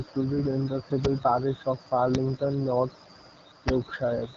included in the civil parish of Farlington, North Yorkshire.